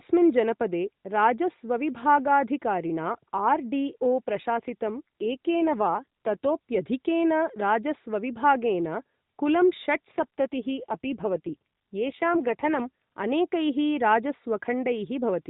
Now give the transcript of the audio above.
जनपदे राजस्वविभागाधिकारिणा R D O प्रशासितम्, एकेन वा ततोप्यधिकेन राजस्वविभागेन कुलं षट्सप्ततिः अपि भवति, येषां गठनम् अनेकैः राजस्वखण्डैः भवति।